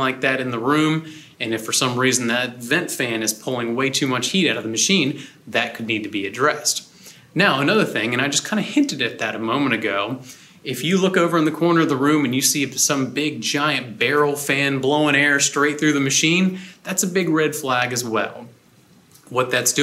like that in the room, and if for some reason that vent fan is pulling way too much heat out of the machine, that could need to be addressed. Now, another thing, and I just kind of hinted at that a moment ago, if you look over in the corner of the room and you see some big giant barrel fan blowing air straight through the machine, that's a big red flag as well. What that's